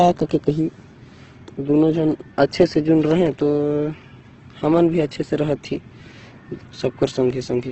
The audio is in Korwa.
के संबंध रखे के चाहि।